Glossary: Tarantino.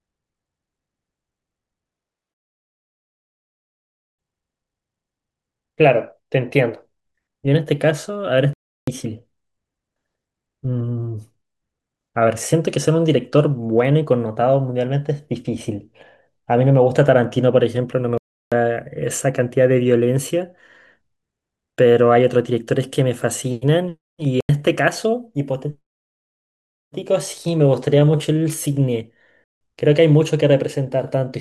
Claro, te entiendo. Yo en este caso, a ver, está difícil. Mm, a ver, siento que ser un director bueno y connotado mundialmente es difícil. A mí no me gusta Tarantino, por ejemplo, no me gusta esa cantidad de violencia, pero hay otros directores que me fascinan y este caso, hipotético, sí, me gustaría mucho el cine. Creo que hay mucho que representar, tanto